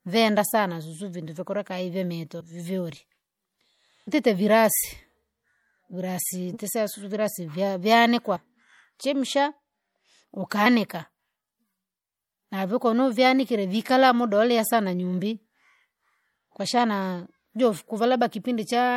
Venda sana zuzu vintu vyakura kayi vyameto viviuri. Kwatite virasi, virasi tiseasusu virasi vya- vyanikwa, chemsha ukaanika, novo koo uvyanikire vikala muda ulia sana nyumbii kwashana, jofu kuvara labda kipindi chaa